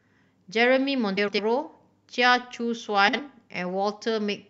Jeremy Monteiro Chia Choo Suan and Walter